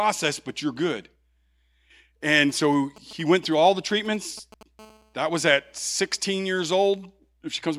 process, but you're good. And so he went through all the treatments. That was at 16 years old. If she comes